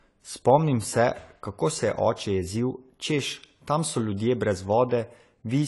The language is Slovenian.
Spomnim se, kako se je oče jezil, češ, tam so ljudje brez vode, vi